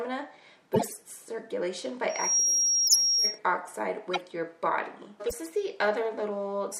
stamina boosts circulation by activating nitric oxide with your body. This is the other little